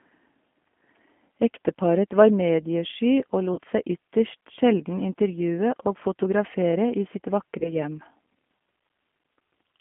Ekteparet var mediesky og lot seg ytterst sjelden intervjue og fotografere i sitt vakre hjem.